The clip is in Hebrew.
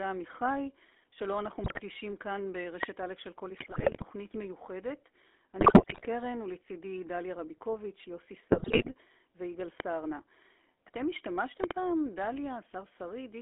עמיחי, שלו אנחנו מקדישים כאן ברשת א' של כל ישראל תוכנית מיוחדת. אני רותי קרן, ולצידי דליה רביקוביץ', יוסי שריד ויגאל סרנה. אתם השתמשתם פעם, דליה, השר שריד,